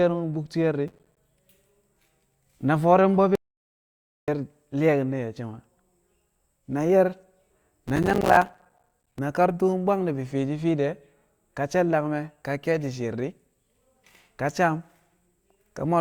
ye̱r buktu ye̱r di̱ na fo̱o̱re̱ bob ye̱r li̱ye̱ki̱n shi̱ ma. Na ye̱r na nyangla na kar tu̱u̱ bwang ni̱bi̱ fi̱ shi̱ fi̱ shi̱ de̱ ka she̱l dangme̱ ka ke̱e̱shi̱ shi̱i̱r di̱ ka saam ka